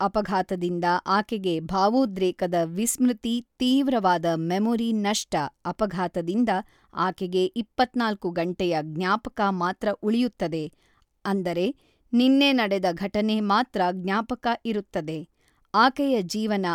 ಅಪಫಾತದಿಂದ ಆಕೆಗೆ ಭಾವೋದ್ರೇಕದ ವಿಸ್ಮೃತಿ ತೀವ್ರವಾದ ಮೆಮೊರಿ ನಷ್ಟ ಅಪಘಾತದಿಂದ ಆಕೆಗೆ ಇಪ್ಪತ್ತ್ನಾಲ್ಕು ಗಂಟೆಯ ಜ್ಞಾಪಕ ಮಾತ್ರ ಉಳಿಯುತದೆ ಅಂದರೆ ನಿನ್ನೆ ನಡೆದ ಘಟನೆ ಮಾತ್ರ ಜ್ಞಾಪಕ ಇರುತ್ತದೆ ಅಕೆಯ ಜೀವನ